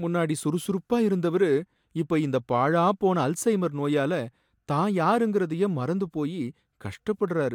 முன்னாடி சுறுசுறுப்பா இருந்தவரு இப்ப இந்த பாழாப்போன அல்சைமர் நோயால தான் யாருங்கறதயே மறந்து போய் கஷ்டப்படுறாரு